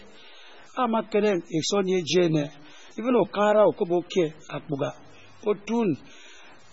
aa-mna ke-deng esor mu-eyie eveṉ owagara o-ku-be-kyie akouga. o-shuom-kiked-